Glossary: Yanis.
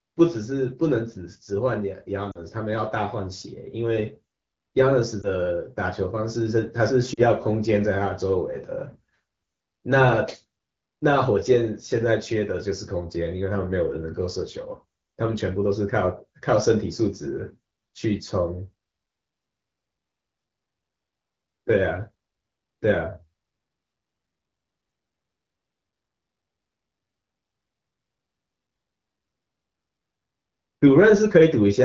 不只是不能只只换 Yanis，他们要大换血，因为 Yanis 的打球方式是他是需要空间在他周围的。那那火箭现在缺的就是空间，因为他们没有人能够射球，他们全部都是靠靠身体素质去冲。对啊，对啊。主任是可以赌一下，